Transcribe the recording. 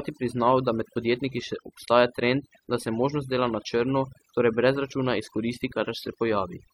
priznal, da med podjetniki še obstaja trend, da se možnost dela na črno, torej brez računa, izkoristi, kadar se pojavi.